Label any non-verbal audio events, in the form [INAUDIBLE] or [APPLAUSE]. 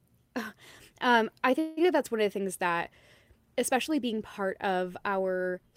[LAUGHS] Um, I think that that's one of the things that, especially being part of our